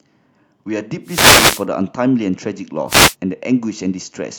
we are deeply sorry for the untimely and tragic loss and the anguish and distress